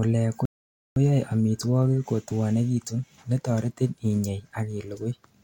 ngulek koyaei amitwogik kotwonegitun, netoretin inyei akilugui